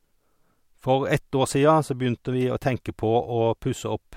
For ett år sia så begynte vi å tenke på å pusse opp